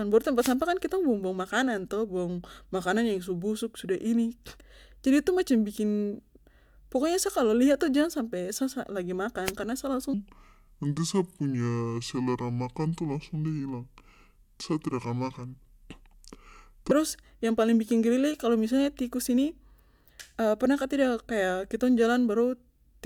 tuhan baru tambah tempat sampah an kitong buang buang makanann toh buang makanann yang su busuk sudah ini jadi itu macam bikin pokonya kalo sa lihat itu jang sampe sa lagi makan karna sa langsung nanti sa punya selera makan itu langsung de hilang sa trakan makan trus yang paling bikin geli lagi kalo misalnya tikus ini pernah kah tidak kaya kitong jalan baru